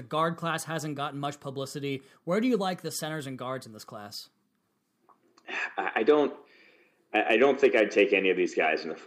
guard class hasn't gotten much publicity. Where do you like the centers and guards in this class? I don't. I don't think I'd take any of these guys in the